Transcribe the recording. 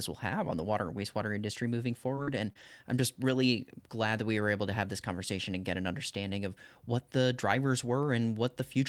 will have on the water and wastewater industry moving forward. And I'm just really glad that we were able to have this conversation and get an understanding of what the drivers were and what the future